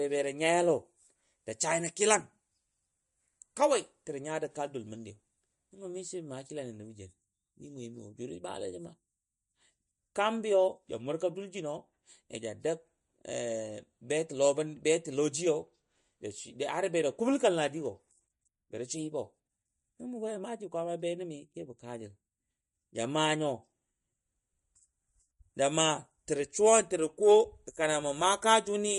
baja nyai alɔja sai nə kilan kawai shi ja nya jə kal dʊn miyau kambi yaja murka dulji nɔya jadəg ja swil betəlɔ ji baja kʊbəl kan ladi go gə ja swiibo nəngɔ mən maaji kwaamai abenə mə fima kena mə suwa gə wei